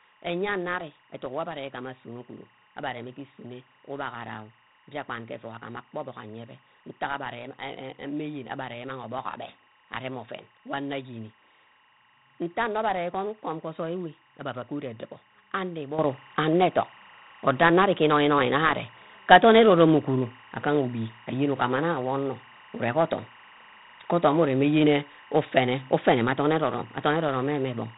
enyenna arear wor abbeh arigama agunor uguru, abbe areme ki sunor ubaghara oh, biakpan ke euuro agima akpa-obuck aguma ayebeh itack meyen abbeh arear imang obuck abbeh arem ouen wor anor ayemi, ntag anor mbeh ari gwon wkom ke osoii ewe abbeh aua goat edubor. Anor iburu, anor ethock, ordor ari ke inór- nór arear, ke adorn ero-nome uguru, agaha ugbi ayenne ugumaha mmeh ohor ureh ge odum, ke odum uremi yene ufene, ufene mmeh adorn ero-rome. adorn ere-rome meh meh gbug,